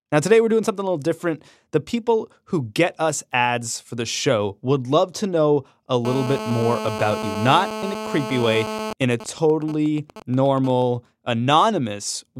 Now, today we're doing something a little different. The people who get us ads for the show would love to know a little bit more about you, not in a creepy way, in a totally normal, anonymous